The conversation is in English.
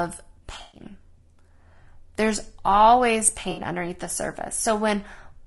pain. There's always pain underneath the surface. So when